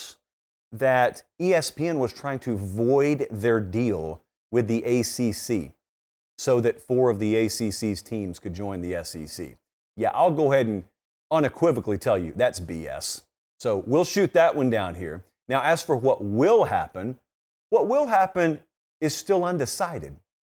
that ESPN was trying to void their deal with the ACC so that four of the ACC's teams could join the SEC. Yeah, I'll go ahead and unequivocally tell you that's BS. So we'll shoot that one down here. Now, as for what will happen, what will happen is still undecided.